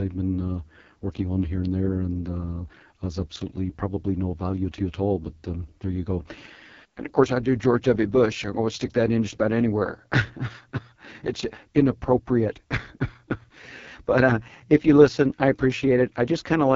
I've been working on here and there, and has absolutely probably no value to you at all. But um, there you go. And of course, I do George W. Bush. i always stick that in just about anywhere. it's inappropriate. but uh, if you listen, I appreciate it. I just kind of